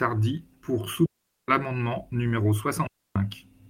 Tardy, pour soutenir l’amendement numéro soixante-cinq.